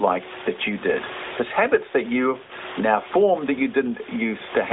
that you did. There's habits that you've now formed that you didn't used to